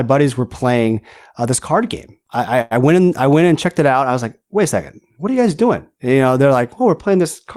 buddies were playing uh, this card game. I, I went in, I went in and checked it out. I was like, wait a second, what are you guys doing? And, you know, they're like, oh, we're playing this card